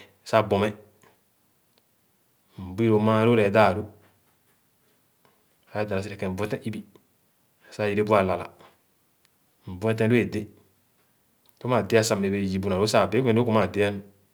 sah gbɔme, mbui ló maaló lɛɛ daa-lu, sah ye dãnã serekẽ, mbuetén ibi sah yèrèbu alãlã. Mbuetén ló edé. Sor mãã dea sah m-egẽrẽ bee yii bu nalõõ sah ã bẽẽ meh lõõ kɔ maa dea nu.